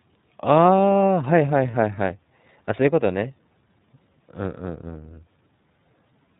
ああ、はいはいはいはい。あ、そういうことね。うんうんうん